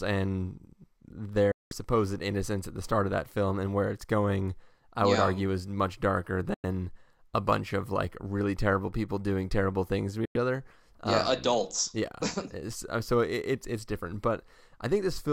and their supposed innocence at the start of that film and where it's going, I would yeah. argue is much darker than a bunch of like really terrible people doing terrible things to other. Yeah, um, adults. yeah, uh, so it, it's it's different, but I think this